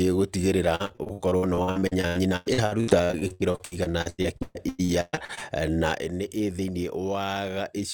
gũtigĩrĩra gũkorwo nĩ wamenya nyina ĩraruta gĩkĩro kĩigana atĩa kĩa iriia, na nĩ ĩĩ thĩiniĩ wa iciara